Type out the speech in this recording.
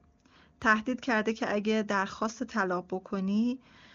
تهدید کرده که اگه درخواست طلاق بکنی